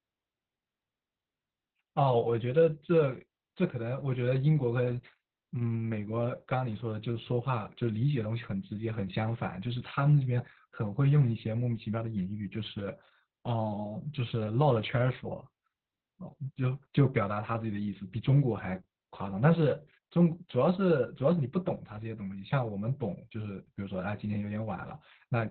哦，我觉得这这可能，我觉得英国跟嗯美国，刚刚你说的，就是说话就理解的东西很直接，很相反，就是他们这边很会用一些莫名其妙的隐喻，就是哦、就是绕着圈儿说，哦，就就表达他自己的意思，比中国还夸张。但是中主要是主要是你不懂他这些东西，像我们懂，就是比如说，哎，今天有点晚了，那